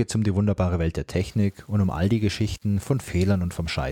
geht es um die wunderbare Welt der Technik und um all die Geschichten von Fehlern und vom Scheitern.